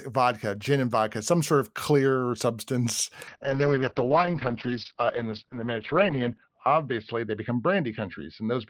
vodka, gin and vodka, some sort of clear substance. And then we've got the wine countries uh, in, this, in the Mediterranean. Obviously, they become brandy countries, and those